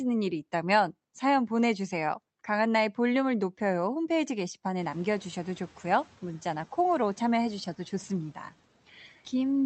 하시는 일이 있다면 사연 보내주세요. 강한나의 볼륨을 높여요 홈페이지 게시판에 남겨주셔도 좋고요. 문자나 콩으로 참여해주셔도 좋습니다.